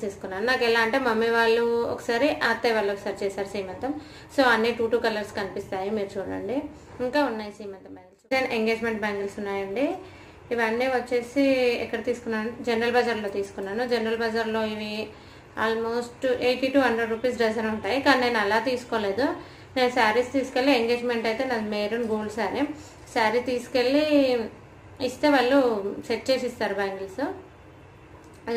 తీసుకున్నాను నాకు ఎలా అంటే మమ్మీ వాళ్ళు ఒకసారి అత్తయ్య వాళ్ళు ఒకసారి చేశారు సీమంతం సో అన్నీ టూ టూ కలర్స్ కనిపిస్తాయి మీరు చూడండి ఇంకా ఉన్నాయి సీమంతం బ్యాంగిల్స్ దెన్ ఎంగేజ్మెంట్ బ్యాంగిల్స్ ఉన్నాయండి ఇవన్నీ వచ్చేసి ఎక్కడ తీసుకున్నాను జనరల్ బజార్లో తీసుకున్నాను జనరల్ బజార్లో ఇవి almost eighty two hundred rupees dozen ఉంటాయి కానీ నేను అలా తీసుకోలేదు నేను శారీస్ తీసుకెళ్ళి ఎంగేజ్మెంట్ అయితే నాది మెరూన్ గోల్డ్ శారీ శారీ తీసుకెళ్ళి ఇస్తే వాళ్ళు సెట్ చేసి ఇస్తారు బ్యాంగిల్స్